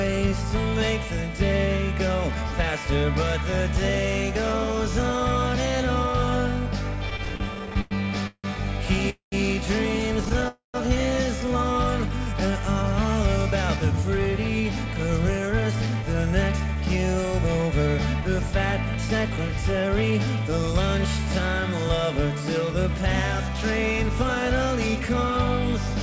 ways to make the day go faster, but the day goes. the lunchtime lover, till the path train finally comes.